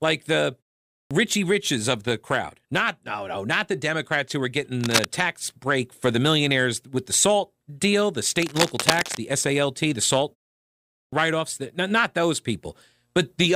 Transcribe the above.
like the richy riches of the crowd. Not no no, not the Democrats who are getting the tax break for the millionaires with the salt deal, the state and local tax, the SALT, the salt write offs. Not not those people, but the